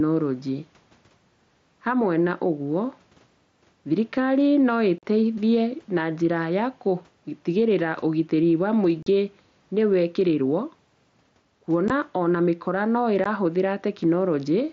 tekinoronjĩ. Hamwe na ũguo, thirikari no ĩteithia na njĩra ya gũtigĩrĩra ũgitĩri wa mũingĩ nĩwekĩrĩrwo, kuona ona mĩkora no ĩrahũthĩra tekinoronjĩ,